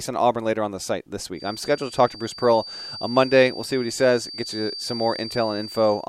on Auburn later on the site this week. I'm scheduled to talk to Bruce Pearl on Monday. We'll see what he says. Get you some more intel and info